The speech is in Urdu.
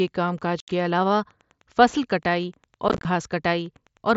کے کام کاج کے علاوہ فصل کٹائی اور گھاس کٹائی اور